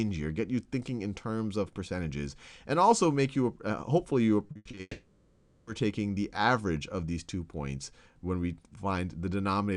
here, get you thinking in terms of percentages, and also make you, uh, hopefully you appreciate taking the average of these two points when we find the denominator